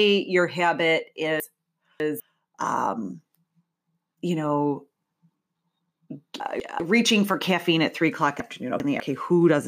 your habit is um, you know, uh, reaching for caffeine at three o'clock in the afternoon. Okay, who doesn't